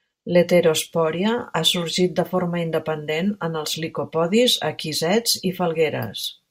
L'heterospòria ha sorgit de forma independent en els licopodis, equisets i falgueres.